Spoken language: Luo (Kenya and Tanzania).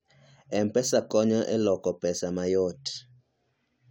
m-pesa konyo e loko pesa mayot